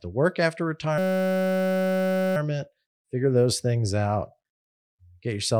to work after retirement figure those things out get yourself